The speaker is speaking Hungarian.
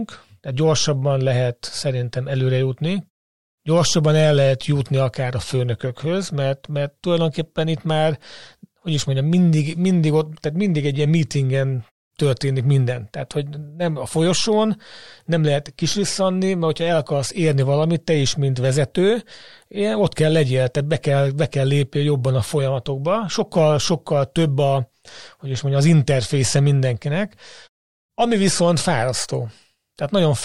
tehát gyorsabban lehet szerintem előre jutni, gyorsabban el lehet jutni akár a főnökökhöz, mert, mert tulajdonképpen itt már, hogy is mondjam, mindig, mindig ott, tehát mindig egy ilyen meetingen történik minden. Tehát, hogy nem a folyosón, nem lehet kisrisszanni, mert hogyha el akarsz érni valamit, te is, mint vezető, ilyen, ott kell legyél, tehát be kell, be kell lépni jobban a folyamatokba. Sokkal, sokkal több a, hogy is mondjam, az interfésze mindenkinek, ami viszont fárasztó. Tehát nagyon